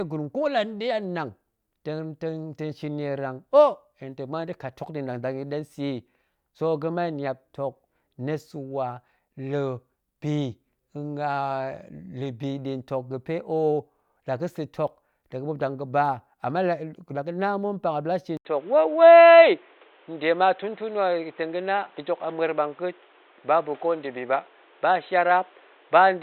gurum kola nɗe annang tong tong shin nierang, oh hen ta̱ muan da̱ kat tok nna̱ a nnang dang yit ɗe sa̱ yi, so ga̱mai niap tok nesuwa, la̱ bi la̱bi nɗa̱a̱n tok oh la ga̱sa̱ tok ta̱ ga̱ɓop dang ga̱ba, ama laga̱ na ma̱n mpang muop la shin tok wai wai, nde ma tun tun ta̱ ga̱na yit hok a muer ḇang ƙaat ba bu ko nda̱bi ba, ba shiarap, ba